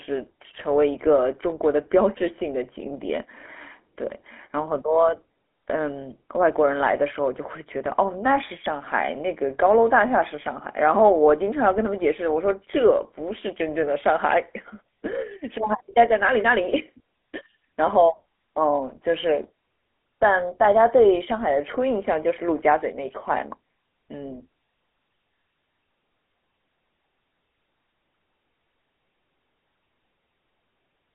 是成为一个中国的标志性的景点，对。然后很多嗯外国人来的时候就会觉得，哦，那是上海，那个高楼大厦是上海。然后我经常要跟他们解释，我说这不是真正的上海，上海应该在哪里哪里。然后，嗯，就是，但大家对上海的初印象就是陆家嘴那一块嘛，嗯，